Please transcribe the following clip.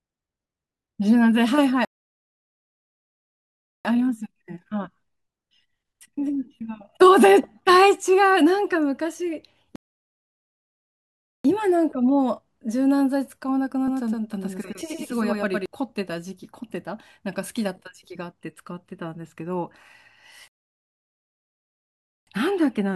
柔軟剤、はいはい、ありますよね。違うそう、絶対違う。なんか昔、今なんかもう柔軟剤使わなくなっちゃったんですけど、一時期すごいやっぱり凝ってた時期、凝ってた、なんか好きだった時期があって使ってたんですけど、なんだっけな、